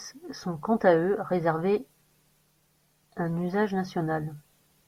sont quant à eux réservés un usage national.